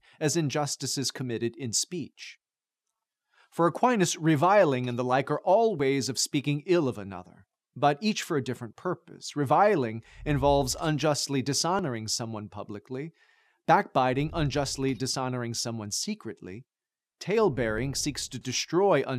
as injustices committed in speech. For Aquinas, reviling and the like are all ways of speaking ill of another, but each for a different purpose. Reviling involves unjustly dishonoring someone publicly, backbiting unjustly dishonoring someone secretly, talebearing seeks to destroy